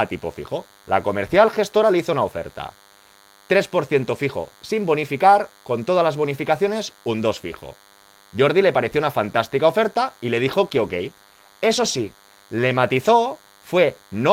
a tipo fijo. La comercial gestora le hizo una oferta. 3% fijo, sin bonificar, con todas las bonificaciones, un 2 fijo. Jordi le pareció una fantástica oferta y le dijo que ok. Eso sí, le matizó, fue